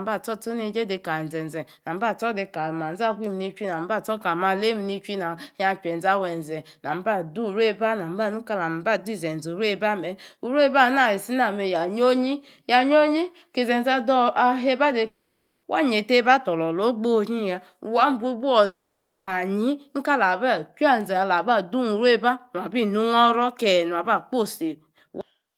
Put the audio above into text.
mba atso riejie kali zenze kali mba tsor kali manzablim ni chati chuwi ali mba tsor kali mmaliamm awelize nichuwi, inya ehwenzenali ma' adlies rebaa' ali manukili ma di zenze ure- baas urebaa alisiramme, ya nус ya nyornyi ki zenze ador ahaa'ba de wa nyatie-eba tor lolor ogbonyi ya wa bu-ibiar anyi nikali ni quanze ala ba dung wreba nwa bi nu-oro ke nwaba kposi.